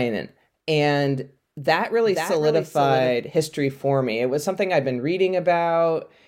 and, and that really solidified history for me. It was something I'd been reading about,